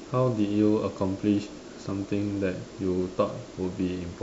how did you accomplish something that you thought would be